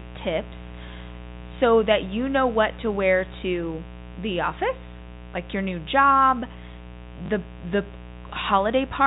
tips so that you know what to wear to the office, like your new job, the the holiday